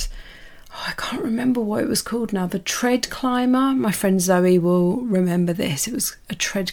oh, I can't remember what it was called now, the tread climber. My friend Zoe will remember this. It was a tread